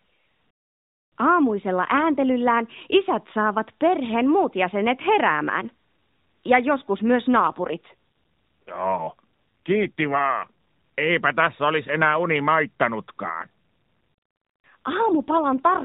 Aamuisella ääntelyllään isät saavat perheen muut jäsenet heräämään. Ja joskus myös naapurit. Joo, kiitti vaan. Eipä tässä olisi enää uni maittanutkaan. Aamupalan